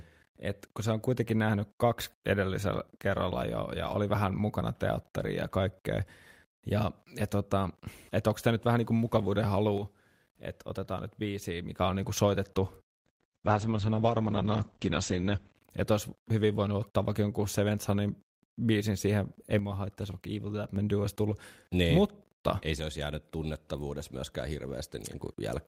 Et kun se on kuitenkin nähnyt kaksi edellisellä kerralla jo ja oli vähän mukana teatteria ja kaikkea. Ja, et, tota, et onko tämä nyt vähän niin kuin mukavuuden haluu, että otetaan nyt biisi, mikä on niin kuin soitettu vähän semmoisena varmana nakkina sinne. Että olisi hyvin voinut ottaa vaikka jonkun Seven Sunin biisin siihen, ei mua haittaisi vaikka Evil That Men Do olisi tullut. Niin. Mutta, ei se olisi jäänyt tunnettavuudessa myöskään hirveästi niin kuin jälkeen.